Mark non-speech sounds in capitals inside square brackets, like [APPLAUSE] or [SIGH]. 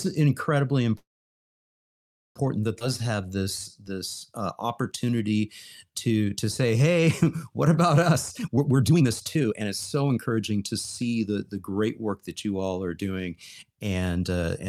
incredibly important that the does have this this uh, opportunity to to say hey [LAUGHS] what about us we're, we're doing this too and it's so encouraging to see the the great work that you all are doing and, uh,